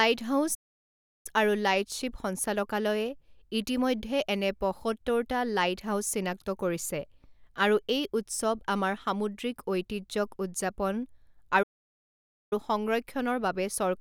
lighthouse আৰু lightship সঞ্চালকালয়ে ইতিমধ্যে এনে পঁসত্তৰটা লাইটহাউছ চিনাক্ত কৰিছে আৰু এই উৎসৱ আমাৰ সামুদ্ৰিক ঐতিহ্যক উদযাপন আৰু সংৰক্ষণৰ বাবে